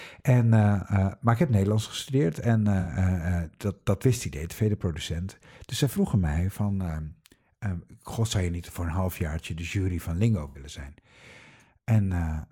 En, maar ik heb Nederlands gestudeerd en dat, dat wist IDTV, de producent. Dus zij vroegen mij van, Ehm, God zou je niet voor een halfjaartje de jury van Lingo willen zijn. En eh,